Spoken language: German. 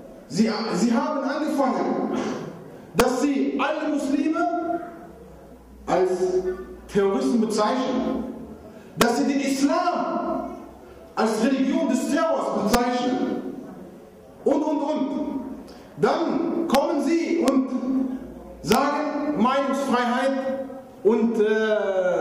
sie, sie haben angefangen, dass sie alle Muslime als Terroristen bezeichnen, dass sie den Islam als Religion des Terrors bezeichnen und, und, und. Dann kommen sie und sagen, Meinungsfreiheit und äh,